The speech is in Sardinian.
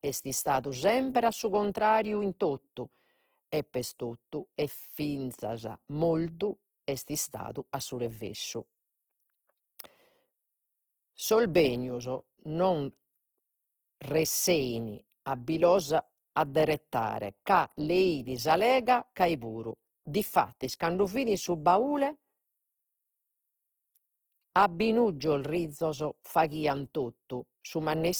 Est'istadu sempre a su contrariu in totu e pes totu e finzas mortu est'istadu a su revessu. Sos benujos no resessein a bi los adderettare ca leeit sa lega puru. Diffattis cando fit in su baule benujos rizzos faghian totu su